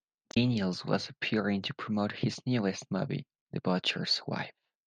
Daniels was appearing to promote his newest movie, "The Butcher's Wife".